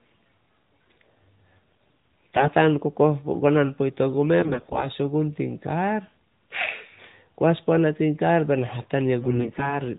Tataan gonan poit ogu meh, me koas ogun tin kar. Koas puana tin kar be na hatania gun in kar,